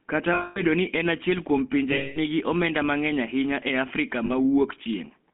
Kata obedo ni en achiel kuom pinje nigi omenda mang�eny ahinya e Afrika ma Wuokchieng�.